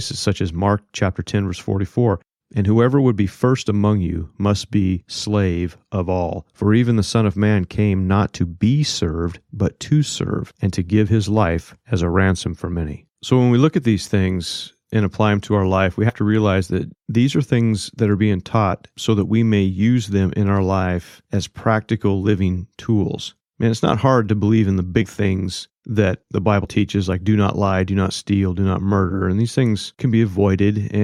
such as Mark chapter 10, verse 44. And whoever would be first among you must be slave of all. For even the Son of Man came not to be served, but to serve, and to give his life as a ransom for many. So when we look at these things, and apply them to our life, we have to realize that these are things that are being taught so that we may use them in our life as practical living tools. Man, it's not hard to believe in the big things that the Bible teaches, like do not lie, do not steal, do not murder. And these things can be avoided and